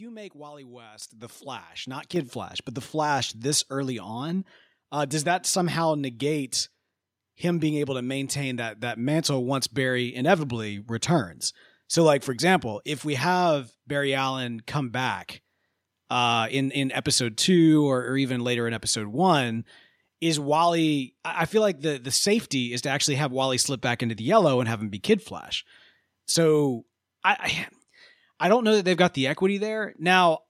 you make Wally West the Flash, not Kid Flash, but the Flash this early on, uh, does that somehow negate him being able to maintain that that mantle once Barry inevitably returns? So, like for example, if we have Barry Allen come back uh, in in episode two or, or even later in episode one is Wally. I feel like the the safety is to actually have Wally slip back into the yellow and have him be Kid Flash. So I I don't know that they've got the equity there. Now